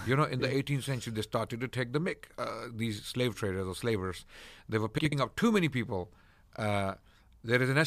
you know, in the 18th century, they started to take the mick. Uh, these slave traders or slavers, they were picking up too many people. Uh, there is an